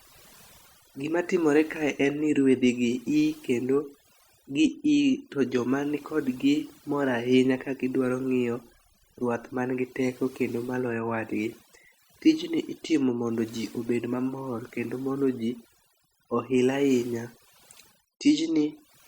Gima timore kae en ni rwedhi gi ii kendo gi yii to joma ni kodgi mor ahinya ka gidwaro ng'iyo rwath man gi teko kendo maloyo wadgi. Tijni itimo mondo jii obed mamor kendo mondo jii ohil ahinya tijni